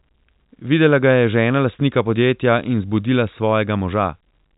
Videla ga je žena lastnika podjetja in zbudila svojega moža.